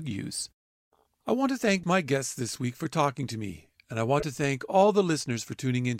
use. I want to thank my guests this week for talking to me, and I want to thank all the listeners for tuning in